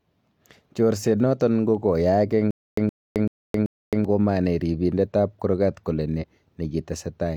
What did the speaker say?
chorset noton kokoyaak en ako manai ripindet ab kurgat kole nikitesetai